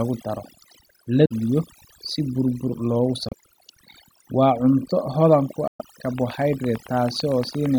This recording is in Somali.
lagu daro, la shiido si bur loogu Waa cunto hodan ku karbohaydraytka, taasoo siinaysa